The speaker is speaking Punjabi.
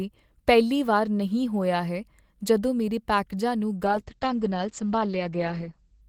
ਪਹਿਲੀ ਵਾਰ ਨਹੀਂ ਹੋਇਆ ਹੈ ਜਦੋਂ ਮੇਰੇ ਪੈਕੇਜਾਂ ਨੂੰ ਗ਼ਲਤ ਢੰਗ ਨਾਲ ਸੰਭਾਲਿਆ ਗਿਆ ਹੈ।